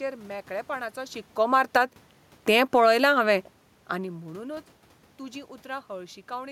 मेकळेपणाचो शिक्को मारतात तें पळयलां हांवें आनी म्हणूनच तुजीं उतरां हळशिकावणीं